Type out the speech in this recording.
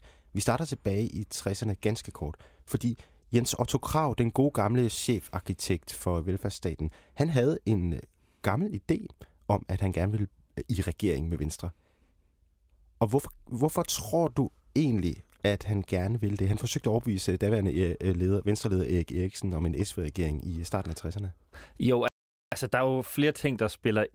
Vi starter tilbage i 60'erne ganske kort, fordi Jens Otto Krav, den gode gamle chefarkitekt for velfærdsstaten, han havde en øh, gammel idé om, at han gerne vil øh, i regering med Venstre. Og hvorfor, hvorfor tror du egentlig, at han gerne vil det? Han forsøgte at overbevise øh, daværende øh, leder, venstreleder Erik Eriksen om en SV-regering i starten af 60'erne. Jo, altså der er jo flere ting, der spiller